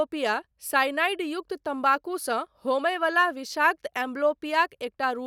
amblyopia, cyanide युक्त तम्बाकूसँ होमयवला विषाक्त एंब्लोपियाक एकटा